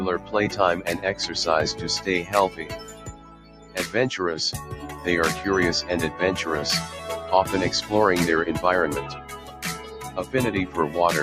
playtime and exercise to stay healthy. Adventurous, they are curious and adventurous, often exploring their environment. Affinity for water,